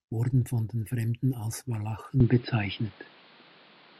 wurden von den Fremden als „Walachen“ bezeichnet.